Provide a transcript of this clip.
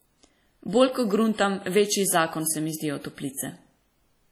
Bolj ko gruntam, večji zakon se mi zdijo toplice.